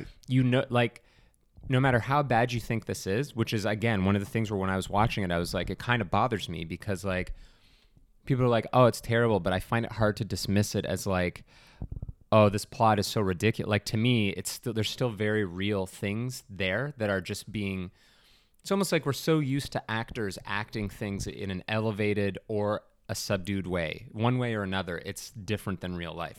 you know like no matter how bad you think this is which is again one of the things where when i was watching it i was like it kind of bothers me because like people are like oh it's terrible but i find it hard to dismiss it as like oh, this plot is so ridiculous. Like to me, it's still there's still very real things there that are just being. It's almost like we're so used to actors acting things in an elevated or a subdued way, one way or another. It's different than real life,